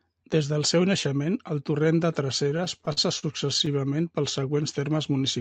Des del seu naixement, el Torrent de Tresserres passa successivament pels següents termes